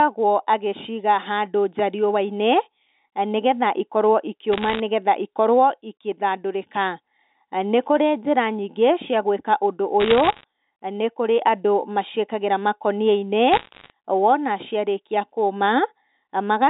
agĩciga handũ nja riũwainĩ, nĩgetha ikorwo ikĩũma nĩgetha ikorwo igĩthandũrĩka. Nĩkũrĩ njĩra nyingĩ cia gwĩka ũndũ ũyũ, nĩkũrĩ andũ maciĩkagĩra makoniainĩ wona ciarĩkia kũma